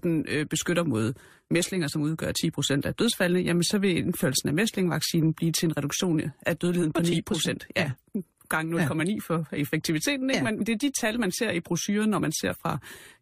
den øh, beskytter mod mæslinger, som udgør 10 af dødsfaldene, jamen så vil indførelsen af mæslingvaccinen blive til en reduktion af dødeligheden på, på 10 Ja, gange 0,9 ja. for effektiviteten. Ikke? Ja. Men, men det er de tal, man ser i brosyren, når man ser fra